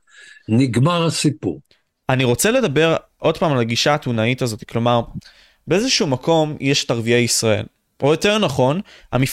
נגמר הסיפור. אני רוצה לדבר עוד פעם על הגישה האתונאית הזאת, כלומר, באיזשהו מקום יש את ערביי ישראל, או יותר נכון,